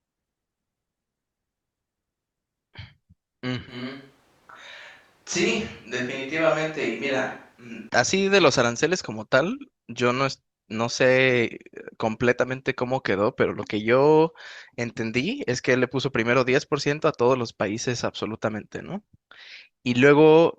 ujú. Sí, definitivamente. Y mira, mm, así de los aranceles como tal, yo no, es- no sé completamente cómo quedó, pero lo que yo entendí es que él le puso primero 10% a todos los países absolutamente, ¿no? Y luego